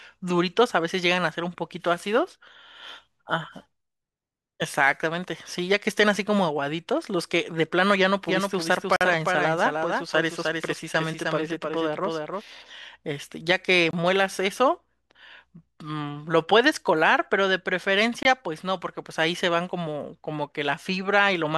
duritos, a veces llegan a ser un poquito ácidos. Ajá, exactamente. Sí, ya que estén así como aguaditos, los que de plano ya no pudiste usar para ensalada, puedes usar esos precisamente para ese tipo de arroz. Este, ya que muelas eso mm, lo puedes colar, pero de preferencia, pues no, porque pues ahí se van como, como que la fibra y lo más